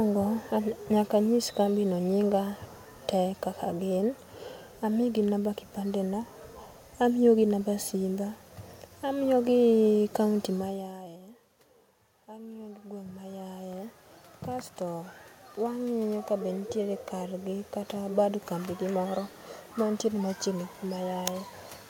nyaka anyis kambino nyinga tee kaka gin, amigi number kipandena , amiyogi number simba, amiyogi county mayae, amiyogi ngweng' mayae, kasto wang'iyo kabenitiere kargi kata bad kambigi moro mantiere machiegni kumayae,